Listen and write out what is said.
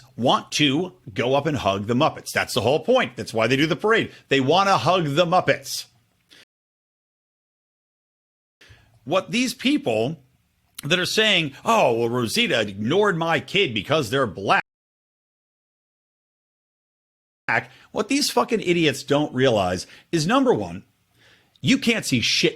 want to go up and hug the Muppets. That's the whole point. That's why they do the parade. They want to hug the Muppets. What these people that are saying, oh, well, Rosita ignored my kid because they're black, what these fucking idiots don't realize is number one, you can't see shit